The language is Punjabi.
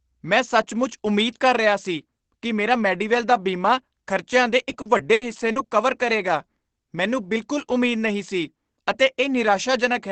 ਮੈਂ ਸੱਚਮੁੱਚ ਉਮੀਦ ਕਰ ਰਿਹਾ ਸੀ ਕਿ ਮੇਰਾ ਮੇਡੀਵੈਲ ਦਾ ਬੀਮਾ ਖਰਚਿਆਂ ਦੇ ਇੱਕ ਵੱਡੇ ਹਿੱਸੇ ਨੂੰ ਕਵਰ ਕਰੇਗਾ। ਮੈਨੂੰ ਬਿਲਕੁਲ ਉਮੀਦ ਨਹੀਂ ਸੀ ਅਤੇ ਇਹ ਨਿਰਾਸ਼ਾਜਨਕ